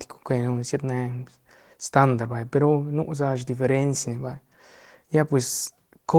que lo ni sied ne estandar vay pe ru nu sa diferenci ne vay lla pues